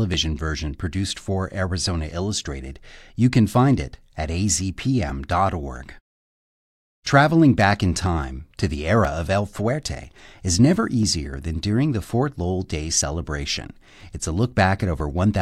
television version produced for Arizona Illustrated. You can find it at azpm.org. Traveling back in time to the era of El Fuerte is never easier than during the Fort Lowell Day celebration. It's a look back at over 1,000